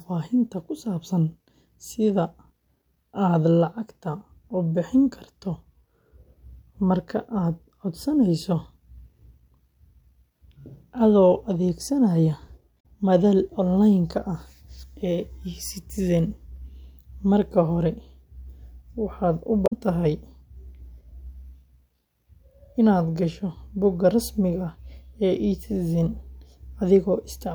fafahinta kusabsan sidha ad lacagta u bixin karto marka codsaneyso adho adeegsanaya madhal onlinka ah ee e-citizen marka hora waxad ubahantahay inad gasho buuka rasmiga ah ee e-citizen adhigo